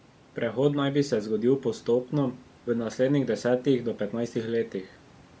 Prehod naj bi se zgodil postopno, v naslednjih desetih do petnajstih letih.